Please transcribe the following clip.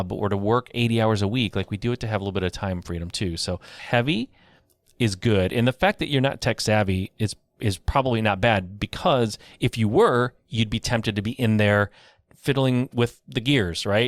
or to work 80 hours a week like we do it to have a little bit of time freedom too so heavy is good. And the fact that you're not tech savvy is is probably not bad because if you were, you'd be tempted to be in there fiddling with the gears, right?